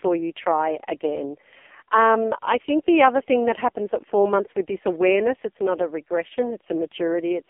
you try again. Um, I think the other thing that happens at four months with this awareness, it's not a regression, it's a maturity, it's